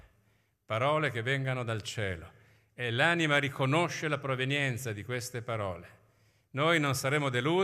parole che vengano dal cielo e l'anima riconosce la provenienza di queste parole. Noi non saremo delusi